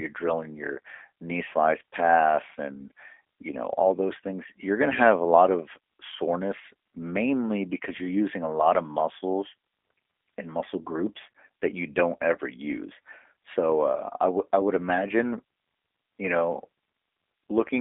you're drilling your knee slice pass and you know, all those things, you're going to have a lot of soreness, mainly because you're using a lot of muscles and muscle groups that you don't ever use. So uh, I, w- I would imagine, you know, looking